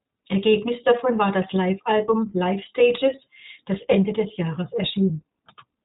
Ergebnis davon war das Live-Album "Live Stages", das Ende des Jahres erschien.